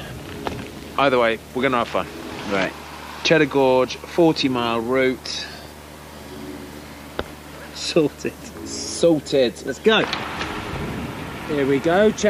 Either way, we're gonna have fun. Right, Cheddar Gorge, 40 mile route. Sorted, sorted. Let's go. Here we go,